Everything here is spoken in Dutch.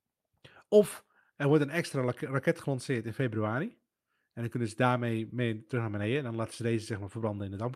Of er wordt een extra raket gelanceerd in februari. En dan kunnen ze daarmee mee terug naar beneden. En dan laten ze deze zeg maar verbranden in de